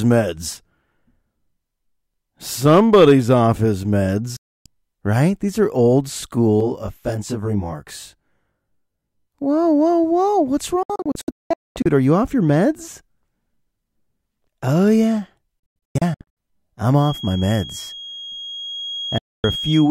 meds. Somebody's off his meds, right? These are old school offensive remarks. Whoa, whoa, whoa. What's wrong? What's with the attitude? Are you off your meds? Oh, yeah. Yeah. I'm off my meds. After a few